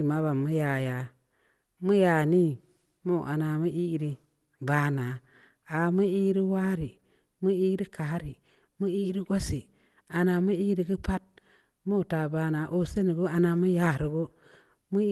mubbam mu yaa'aga mu ya nə nu ana mu ii re banaa a mu ii rə ware mu ii re karə mu ii rə gwasai a na'a ma nii rə gue pat muta baana ɔ sii naa gue ana mu yarə gue mu